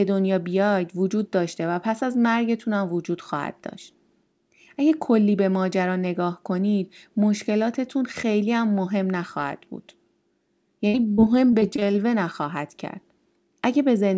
دنیا بیاید وجود داشته و پس از مرگتون هم وجود خواهد داشت. اگه کلی به ماجرا نگاه کنید مشکلاتتون خیلی هم مهم نخواهد بود. یعنی مهم به جلوه نخواهد کرد. اگه به